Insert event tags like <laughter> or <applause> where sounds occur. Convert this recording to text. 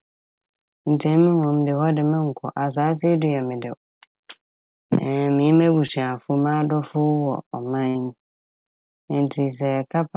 ntsi emi mom de hɔ de monnkɔ. Asaase yi do yɛ me dɛw <hesitation> menye m'ebusuafo, m'adɔfo wɔ ɔman yi mu ntsi sɛ ɛka